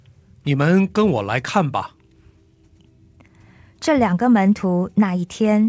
你们跟我来看吧。这两个门徒那一天